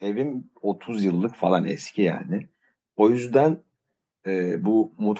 evim 30 yıllık falan eski yani. O yüzden e, bu